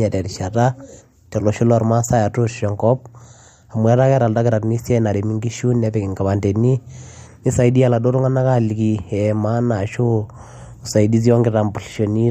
terishata tolosho lormaasai atua oshi enkop amu ketaa keeta ildakitarini esiai narem nkishu nepik nkipandeni nisaidia iladuo tung'anak aaliki ee maana ashu usaidizi onkitambulishoni